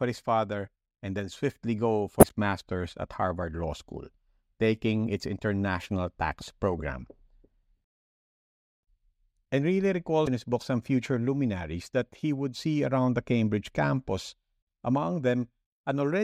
for his father and then swiftly go for his master's at Harvard Law School, taking its international tax program. Enrile recalls in his book some future luminaries that he would see around the Cambridge campus, among them an already